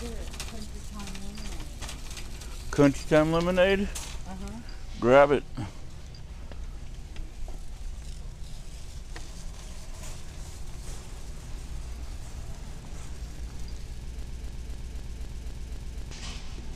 Country Time Lemonade? Uh -huh. Grab it.